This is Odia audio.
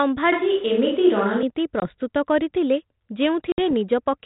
ସମ୍ଭାଜୀ ଏମିତି ରଣନୀତି ପ୍ରସ୍ତୁତ କରିଥିଲେ ଯେଉଁଥିରେ ନିଜ